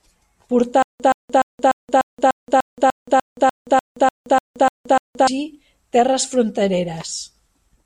Portava, regir terres frontereres.